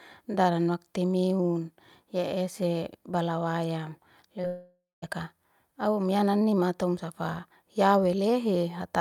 daran wakti meun ya ese bala wayam loy yaka au um yanani mata umsafa yawe welehe hata